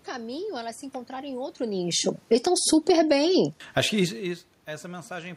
caminho elas se encontraram em outro nicho. E estão super bem. Acho que isso, isso, essa mensagem é